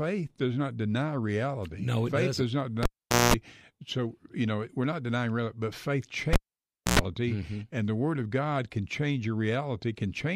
faith does not deny reality. No, it faith doesn't. does not deny So you know we're not denying reality, but faith changes reality, mm-hmm. and the Word of God can change your reality, can change